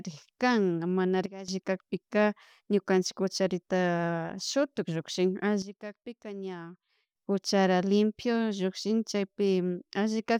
kan manrik alli kakpika ñukanchik cucharita shutuk llukshin alli kakpika ña cuchara limpio llukshin chaypi alli